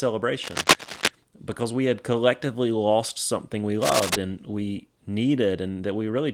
celebration? because we had collectively lost something we loved and we needed and that we really